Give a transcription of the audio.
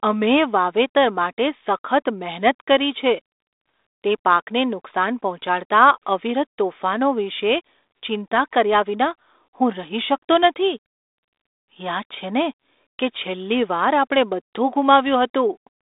અમે વાવેતર માટે સખત મહેનત કરી છે તે પાકને નુકસાન પહોંચાડતા અવિરત તોફાનો વિષે ચિંતા કર્યા વિના હું રહી શકતો નથી. યાદ છે ને કે છેલ્લી વાર આપણે બધું ગુમાવ્યું હતું?